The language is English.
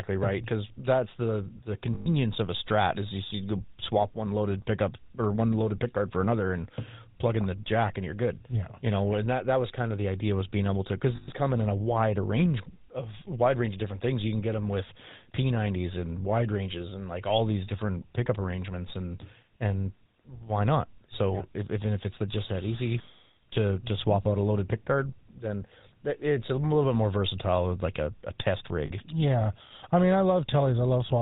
right because that's the the convenience of a Strat is you go swap one loaded pickup or one loaded pickguard for another and plug in the jack and you're good. Yeah, you know, and that that was kind of the idea was being able to because come in in a wide range of wide range of different things. You can get them with P90s and wide ranges and like all these different pickup arrangements and and why not? So yeah. if, if if it's just that easy to to swap out a loaded pick guard, then it's a little bit more versatile. It's like a, a test rig. Yeah, I mean, I love tellies. I love swapping